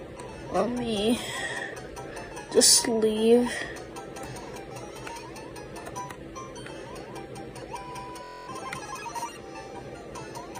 let me just leave.